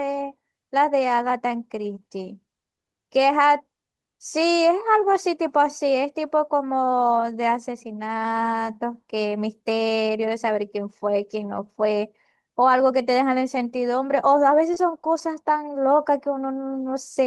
es las de Agatha Christie. Que es a- sí, es algo así, tipo así, es tipo como de asesinatos, que misterio, de saber quién fue, quién no fue, o algo que te dejan en sentidumbre, o a veces son cosas tan locas que uno no, no sé.